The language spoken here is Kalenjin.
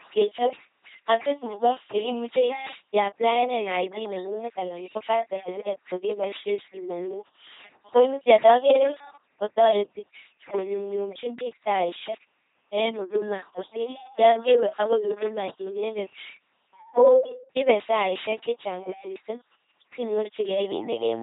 kechob apit nebo imuche iaplaen identity document neng'ung'et anan anan ko birth certificate kokebaisien simoit ng'ung. Ko nitet agere kotareti konyunyumi saisiek en huduma kosir yan kewe akoi huduma inyendet koibe saisiek chechang missing